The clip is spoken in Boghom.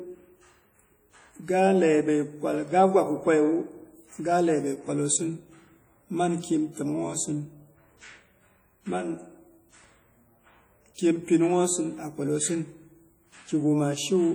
ga leibei kwal ga gwa kukweiyewu, ga leibei kwalosin man kɨim təmonghosin man kɨim pinunghosin a kwalosin. Kigu maa shiwu,